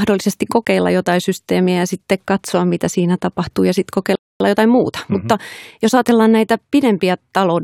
mahdollisesti kokeilla jotain systeemiä ja sitten katsoa, mitä siinä tapahtuu ja sitten kokeilla jotain muuta. Mm-hmm. Mutta jos ajatellaan näitä pidempiä